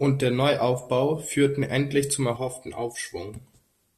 und der Neuaufbau führten endlich zum erhofften Aufschwung.